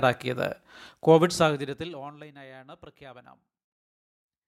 തയ്യാറാക്കിയത് കോവിഡ് സാഹചര്യത്തിൽ ഓൺലൈനായാണ് പ്രഖ്യാപനം